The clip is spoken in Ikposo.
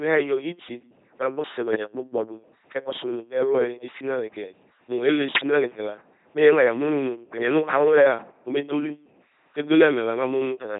mɛ ayɔ itie magbɔ sɛma dzakplo kpɔdʋ kɛkɔsʋnʋ ɛlɔɛ esinalɛ kɛ mʋ ɛlʋ esinalɛ kɛla mɛ yanixla yamʋnʋ yanʋ alɔ yɛa medeli kedoli amɛ la mɛ amʋnʋ tata